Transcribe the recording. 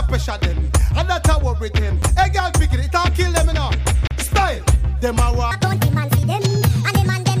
pressure them, and that a worry them. A girl, pick it, it a kill them now. Style, them a walk on, the man see them. And the man them